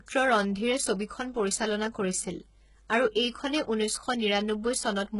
পুত্ৰ ৰণধীৰে ছবিখন পৰিচালনা কৰিছিল আৰু এইখনে ঊনৈছ শ নিৰান্নব্বৈ চনত